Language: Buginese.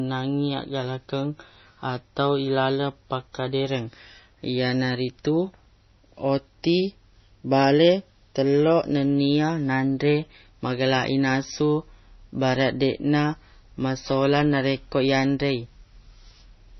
yappunnangngi agalakeng atau ilaleng pakkadereng iyanaritu otti bale telloq nennia nanre magalaq inasu baraq deqna masolang narekko yanre i.